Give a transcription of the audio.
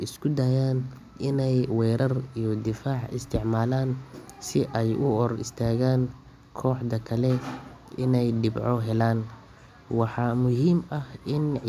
isku dayaan inay weerar iyo difaac isticmaalaan si ay u hor istaagaan kooxda kale inay dhibco helaan. Waxaa muhiim ah in